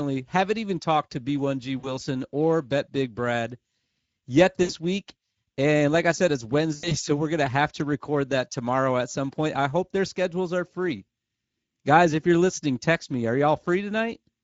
haven't even talked to B1G Wilson or bet big Brad yet this week. And like I said, it's Wednesday, so we're gonna have to record that tomorrow at some point. I hope their schedules are free. Guys, if you're listening, text me. Are y'all free tonight?